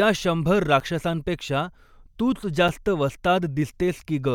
त्या शंभर राक्षसांपेक्षा तूच जास्त वस्ताद दिसतेस की ग!